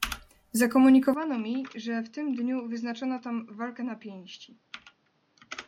"Zakomunikowano mi, że w tym dniu wyznaczono tam walkę na pięści."